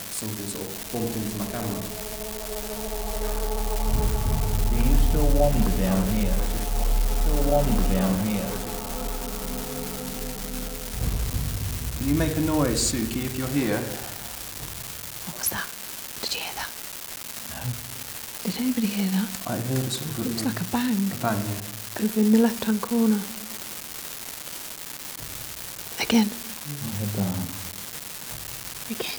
something sort of bumped into my camera. Do you still wander down here? Still wander down here? Can you make a noise, Suki, if you're here? What was that? Did you hear that? No. Did anybody hear that? I heard a sort of. It was like a bang. A bang, yeah. Over in the left hand corner. Again. I heard that. Again.